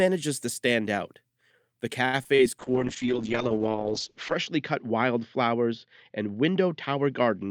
manages to stand out. The cafe's cornfield yellow walls, freshly cut wildflowers, and window tower garden